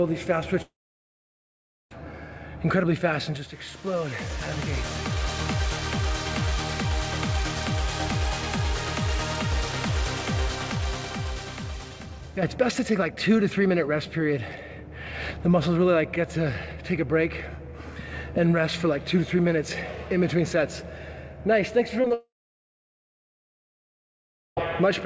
build these fast twitch incredibly fast and just explode out of the gate. it's best to take like two to three minute rest period. The muscles really like get to take a break and rest for like two to three minutes in between sets. Nice, thanks for turning those Much